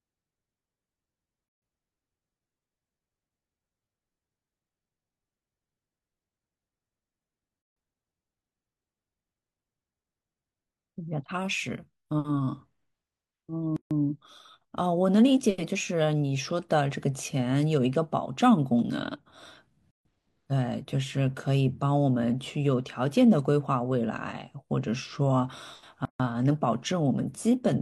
比较踏实，嗯。嗯，啊、我能理解，就是你说的这个钱有一个保障功能，对，就是可以帮我们去有条件的规划未来，或者说，啊、能保证我们基本